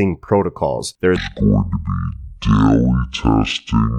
protocols. There is going to be daily testing